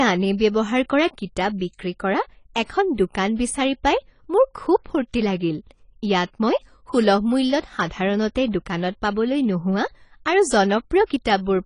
আনে ব্যৱহাৰ কৰা কিতাপ বিক্ৰী কৰা এখন দোকান বিচাৰি পাই মোৰ খুব ফূৰ্তি লাগিল। ইয়াত মই সুলভ মূল্যত সাধাৰণতে দোকানত পাবলৈ নোহোৱা আৰু জনপ্ৰিয় কিতাপবোৰ